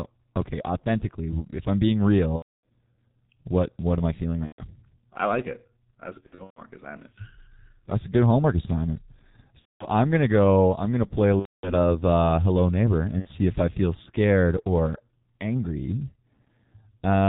okay authentically if i'm being real what what am i feeling right now i like it that's a good homework assignment. That's a good homework assignment. I'm gonna go. I'm gonna play a of uh, Hello Neighbor and see if I feel scared or angry.